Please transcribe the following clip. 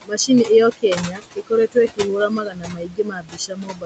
Macini ĩyo Kenya ĩkoretwo ĩkĩhũra magana maingĩ ma mbica Mombatha